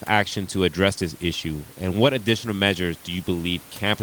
action to address this issue? And what additional measures do you believe can